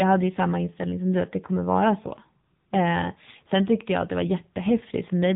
hade ju samma inställning som du att det kommer vara så. Eh, sen tyckte jag att det var jättehäftigt. För mig